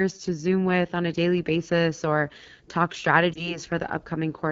to Zoom with on a daily basis or talk strategies for the upcoming